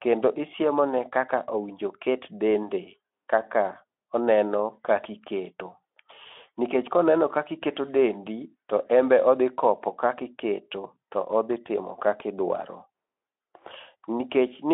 Kendo isiemone kaka owinjo oket dende kaka oneno kakiketo. Nikech koneno kakiketo dendi, to enbe odhi kopo kakiketo. Odhi timo kakidwaro. Nikech